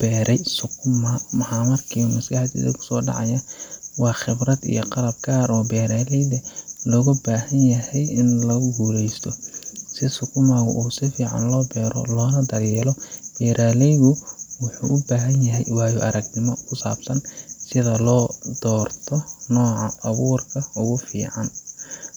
beertay sukuma, waxa markiiba maskaxdayda ku soo dhaca waa khibrad iyo qalab gaar ah oo beeraleyda looga baahan yahay si ay u guulaystaan. Si sukuma si fiican loo beero loona daryeelo, beeraleygu wuxuu u baahan yahay waayo-aragnimo ku saabsan sida loo doorto nooca abuurka ugu fiican,